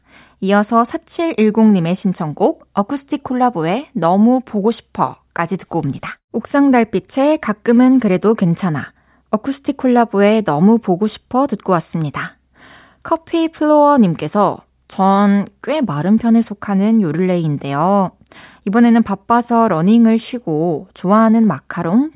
이어서 4710님의 신청곡 어쿠스틱 콜라보의 너무 보고 싶어까지 듣고 옵니다. 옥상 달빛에 가끔은 그래도 괜찮아. 어쿠스틱 콜라보의 너무 보고 싶어 듣고 왔습니다. 커피 플로어님께서 전 꽤 마른 편에 속하는 요를레인데요 이번에는 바빠서 러닝을 쉬고 좋아하는 마카롱,